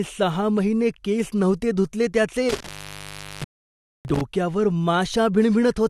सहा महिने केस नव्हते धुतले त्याचे डोक्यावर माशा भिणभिणत